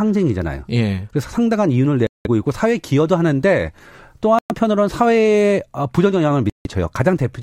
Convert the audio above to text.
상징이잖아요. 예. 그래서 상당한 이윤을 내고 있고 사회 기여도 하는데 또 한편으로는 사회에 어, 부정 영향을 미쳐요. 가장 대표적으로